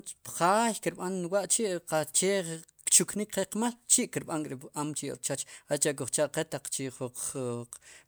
pjaay kirb'an wa' chi' qaqche kchuknik qe'qmal chi'kirb'an ri am ri rchochsicha'kuj cha'qe che junqka'ib'al